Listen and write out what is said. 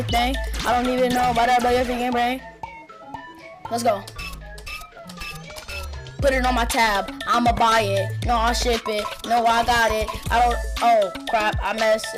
thing. I don't even know why that blow your freaking brain. Let's go. Put it on my tab. I'ma buy it. No, I'll ship it. No, I got it. I don't. Oh crap, I'm messing